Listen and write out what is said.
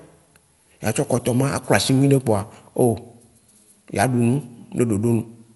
Ya tsɔ akɔtɔ ma a klɔ ashi nyuiɖe kpoa o ya ɖu nu ne ɖoɖo nu.